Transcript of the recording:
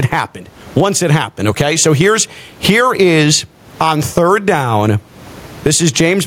it happened. Once it happened, okay? So here's here is on third down. This is James